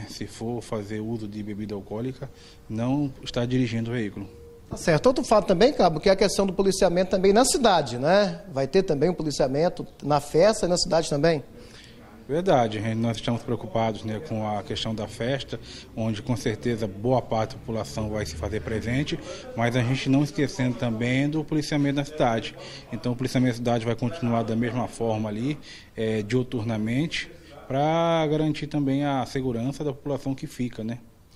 Se for fazer uso de bebida alcoólica, não está dirigindo o veículo. Tá certo. Outro fato também, Cabo, que é a questão do policiamento também na cidade, né? Vai ter também um policiamento na festa e na cidade também? Verdade, nós estamos preocupados né, com a questão da festa, onde com certeza boa parte da população vai se fazer presente, mas a gente não esquecendo também do policiamento da cidade. Então o policiamento da cidade vai continuar da mesma forma ali, é, dioturnamente, para garantir também a segurança da população que fica né,